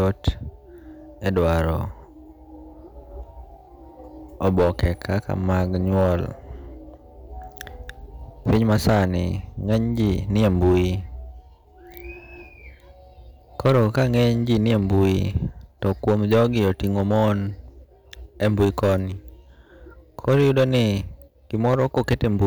yot e dwaro oboke kaka mag nyuol. Piny masani ng'eny ji ni e mbui. Koro ka ng'eny ji ni e mbui to kuom jogi oting'o mon e mbui koni. Koro iyudo ni gimoro koket e